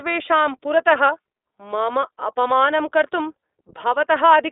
सर्वेषां पुरतः मम अपमानं कर्तुं भवतः